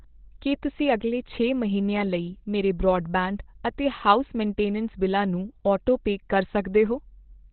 ਕੀ ਤੁਸੀਂ ਅਗਲੇ ਛੇ ਮਹੀਨਿਆਂ ਲਈ ਮੇਰੇ ਬਰਾਡਬੈਂਡ ਅਤੇ ਹਾਊਸ ਮੇਨਟੇਨੈਂਸ ਬਿੱਲਾਂ ਨੂੰ ਆਟੋਪੇ ਕਰ ਸਕਦੇ ਹੋ?